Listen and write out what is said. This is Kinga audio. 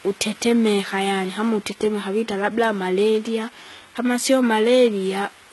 utetemeka yaani kama utetemeka vita labda maleria. Kama sio maleria